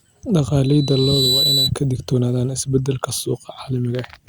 Dhaqanleyda lo'du waa inay ka digtoonaadaan isbeddelka suuqa caalamiga ah.